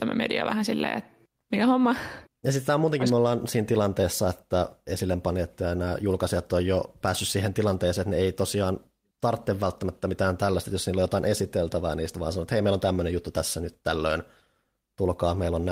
me media vähän silleen, että mikä homma. Ja sitten tämä muutenkin Ois... me ollaan siinä tilanteessa, että panijat ja nämä julkaisijat on jo päässyt siihen tilanteeseen, että ne ei tosiaan tarvitse välttämättä mitään tällaista, jos niillä on jotain esiteltävää, niistä vaan sanoo, että hei, meillä on tämmöinen juttu tässä nyt tällöin, tulkaa, meillä on